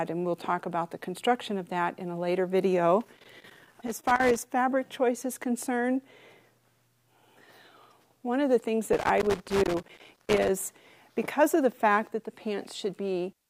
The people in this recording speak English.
and we'll talk about the construction of that in a later video. As far as fabric choice is concerned, one of the things that I would do is because of the fact that the pants should be